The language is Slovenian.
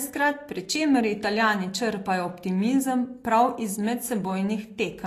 pri čemer Italijani črpajo optimizem prav iz medsebojnih tekem.